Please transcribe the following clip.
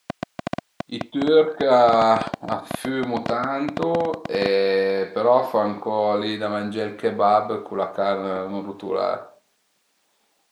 I türch a fümu tantu, però a fan co li da mangé ël kebab cun la carn ënrutulà